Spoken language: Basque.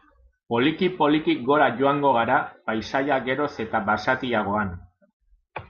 Poliki-poliki gora joango gara, paisaia geroz eta basatiagoan.